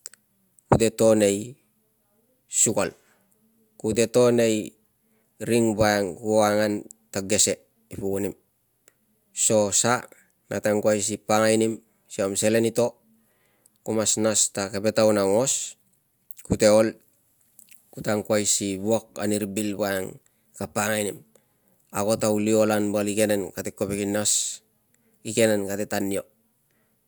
Kute to nei sukal, kute to nei ring woiang kuo angan ta gese i pukunim, so sa nate angkuai si pakangai nim si kam selen i to ku mas nas ta keve taun aungos kute ol, kute angkuai si wuak ani ri bil woiang ka pakangai nim. Ago ta uli ol an val igenen kate kovek i nas, igenen kate tanio.